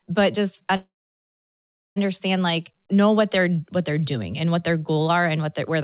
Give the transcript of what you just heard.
but just understand like know what they're what they're doing and what their goal are and what their where